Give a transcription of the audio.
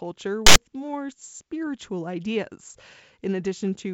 agriculture with more spiritual ideas. In addition to